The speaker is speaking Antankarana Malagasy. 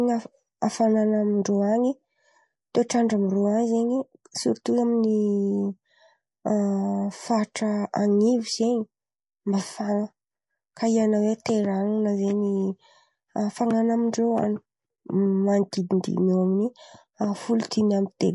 zen̈y af- hafanana amin-drô an̈y, toetrandra amy rô an̈y zen̈y, sirto amin’ny a faritra anivo zen̈y, mafana. Kaiana hoe Teheranina zen̈y hafanana amin-drô an̈y. M- manodididina eo amin’ny folo dimy amby